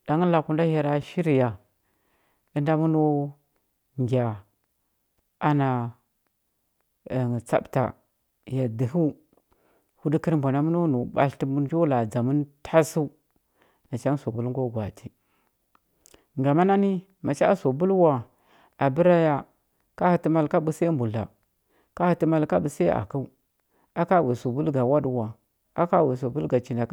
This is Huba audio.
ɗang laku nda hyella shirya ənda məno ngya ana ənghəu tsaɓta ya dəhəu wuɗəkər mbanda məno nau ɓatləti njo la a dza mən tasəu nacha ngə sabul ngo gwa ati ngama nani macha sabul wa abəra ya ka hətə mal ka ɓəsiya mbudla ka hətə mal ka ɓəsiya akəu aka uya sabul ga waɗə wa aka uya sabul ga chinda